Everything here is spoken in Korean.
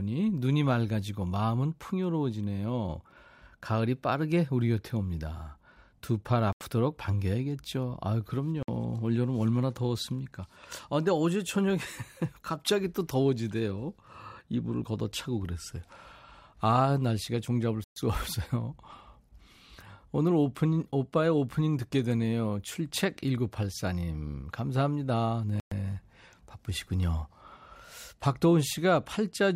보니 눈이 맑아지고 마음은 풍요로워지네요. 가을이 빠르게 우리 곁에 옵니다. 두 팔 아프도록 반겨야겠죠. 아, 그럼요. 올여름 얼마나 더웠습니까? 아, 근데 어제 저녁에 갑자기 또 더워지대요. 이불을 걷어차고 그랬어요. 아, 날씨가 종잡을 수가 없어요. 오늘 오프닝, 오빠의 오프닝 듣게 되네요. 출첵1984님. 감사합니다. 네. 바쁘시군요. 박도훈 씨가 팔자주름